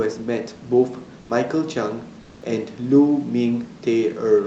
has Met Both Michael Chiang and Lu Ming Teh Earl